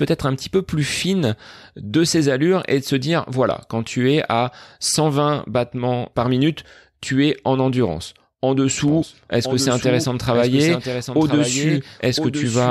peut-être un petit peu plus fine de ces allures et de se dire voilà, quand tu es à 120 battements par minute, tu es en endurance. En dessous, est-ce que c'est intéressant de travailler Au-dessus, est-ce que tu vas